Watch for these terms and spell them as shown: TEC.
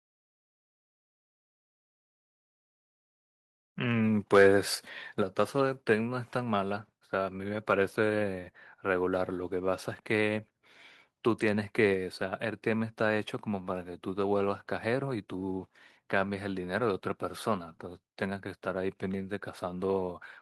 Mm, Pues la tasa de TEC no es tan mala, o sea, a mí me parece regular. Lo que pasa es que tú tienes que, o sea, el tema está hecho como para que tú te vuelvas cajero y tú cambies el dinero de otra persona, entonces tengas que estar ahí pendiente cazando